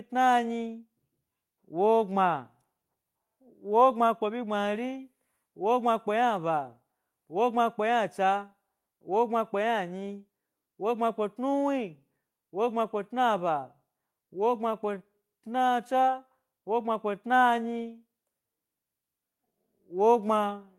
tnanyi, woga gbma, wogbma kpe gbmari, wogbma kpe ynaɓa, wogbma kpe ynacha, wogbma kpe ynanyi, mogbma kpe tnuwni wogbma kpe tnaba, wogbma kpe tnacha, wogbma kpe tnanyi, wogbma